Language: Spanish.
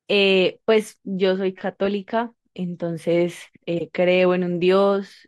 Eh, pues yo soy católica, entonces eh, creo en un Dios,